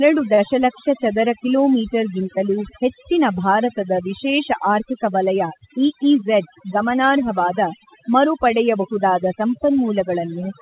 ಎರಡು ದಶಲಕ್ಷ ಚದರ ಕಿಲೋಮೀಟರ್ ಗಿಂತಲೂ ಹೆಚ್ಚಿನ ಭಾರತದ ವಿಶೇಷ ಆರ್ಥಿಕ ವಲಯ ಇಇಝಡ್ ಗಮನಾರ್ಹವಾದ ಮರುಪಡೆಯಬಹುದಾದ ಸಂಪನ್ಮೂಲಗಳನ್ನು